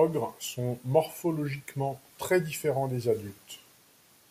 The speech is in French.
sont morphologiquement très différents des adultes.